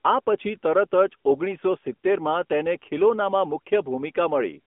આ પછી તરત જ, ઓગણીસસો સિત્તેરમાં, તેને ખીલોનામાં મુખ્ય ભૂમિકા મળી.